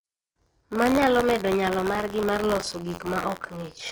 Ma nyalo medo nyalo margi mar loso gik ma ok ng�ich